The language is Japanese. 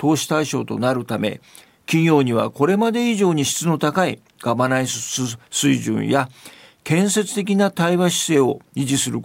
投資対象となるため企業にはこれまで以上に質の高いガバナンス水準や建設的な対話姿勢を維持する